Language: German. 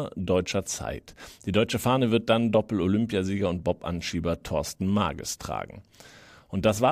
deutscher Zeit. Die deutsche Fahne wird dann Doppel-Olympiasieger und Bob-Anschieber Thorsten Mages tragen. Und das war's